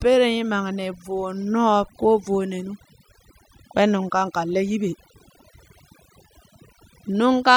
peere yimam ne voo noob koo vo ned nu, kween nung kan kanle yiɓe. Nungkan